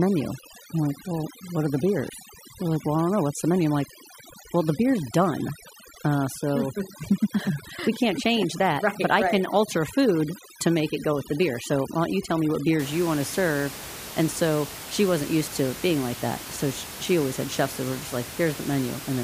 menu?" I'm like, "Well, what are the beers?" She was like, "Well, I don't know. What's the menu?" I'm like, "Well, the beer's done." Uh, so we can't change that. right, but I right. can alter food to make it go with the beer. So why don't you tell me what beers you want to serve? And so she wasn't used to it being like that. So she, always had chefs that were just like, "Here's the menu," and then